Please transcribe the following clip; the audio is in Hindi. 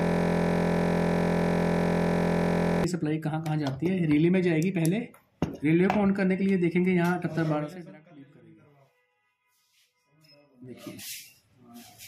अठहत्तर सप्लाई कहाँ कहाँ जाती है रिले में जाएगी पहले रेलवे को ऑन करने के लिए देखेंगे यहाँ अठहत्तर बारह से डायरेक्ट लीव करेंगे देखिए